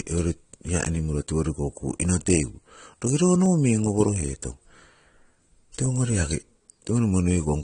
hoyori enimoro tiworiko kuu inoteiku roki ronowo meng ngoworohetong. Tiwogori yaki nohung kong